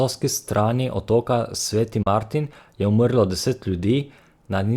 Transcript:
strani otoka Sveti Martin je umrlo deset ljudi, na